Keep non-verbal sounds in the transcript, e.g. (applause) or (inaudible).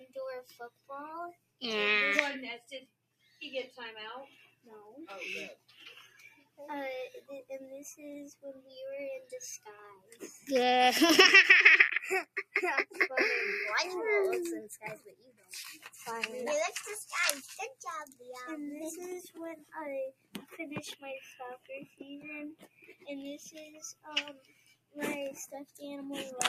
indoor football. Yeah. You got nested. You get timeout. No. Oh, good. Uh, th and this is when we were in disguise. Yeah. (laughs) That's funny. Lightning Bolt looks in disguise, but you don't. That's funny. He looks disguised this is when I finished my soccer season, and this is um my stuffed animal